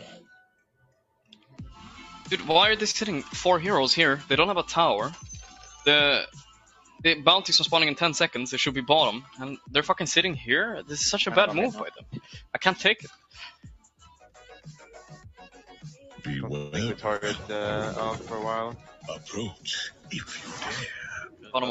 Dude, why are they sitting four heroes here? They don't have a tower. The the bounties are spawning in 10 seconds. They should be bottom. And they're fucking sitting here? This is such a bad move by them. I can't take it. Beware. We target uh, for a while. Approach if you dare. Bottom ulti.